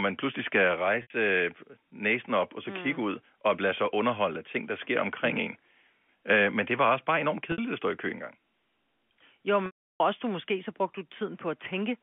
man pludselig skal rejse øh, næsen op, og så mm. kigge ud, og lade sig underholde af ting, der sker omkring mm. en. Øh, men det var også bare enormt kedeligt at stå i kø engang. Jo, men tror også, du måske så brugte du tiden på at tænke,